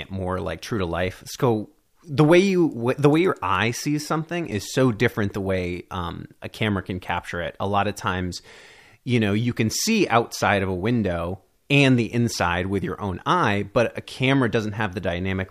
it more like true to life. So the way you the way your eye sees something is so different the way um, a camera can capture it. A lot of times, you know, you can see outside of a window and the inside with your own eye, but a camera doesn't have the dynamic